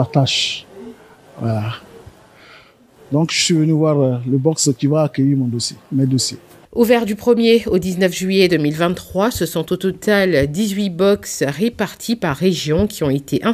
la tâche. Donc, je suis venu voir euh, le box qui va accueillir mon dossier, mes dossiers. Ouvert du 1er au 19 juillet 2023, ce sont au total 18 box répartis par région qui ont été